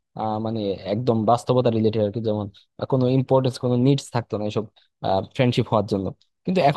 আহ মানে একদম বাস্তবতা রিলেটেড আর কি বা কোনো ইম্পর্টেন্স কোনো নিডস থাকতো না এসব ফ্রেন্ডশিপ হওয়ার জন্য কিন্তু